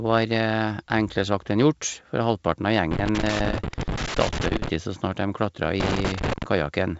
var enklere sagt enn gjort, for halvparten av gjengen datt jo uti så snart dem klatra i kajaken.